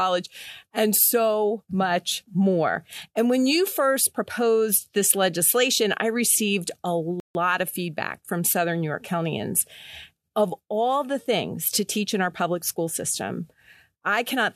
college? And so much more. And when you first proposed this legislation, I received a lot of feedback from Southern New York Countyans. Of all the things to teach in our public school system, I cannot